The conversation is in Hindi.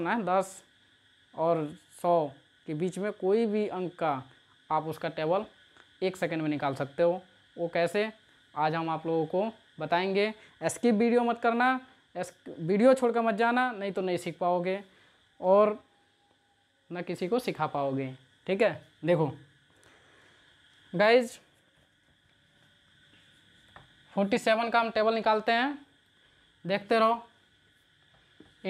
होना है दस और सौ के बीच में कोई भी अंक का आप उसका टेबल एक सेकेंड में निकाल सकते हो वो कैसे आज हम आप लोगों को बताएंगे स्किप वीडियो मत करना वीडियो छोड़कर मत जाना नहीं तो नहीं सीख पाओगे और न किसी को सिखा पाओगे ठीक है देखो गाइज 47 का हम टेबल निकालते हैं देखते रहो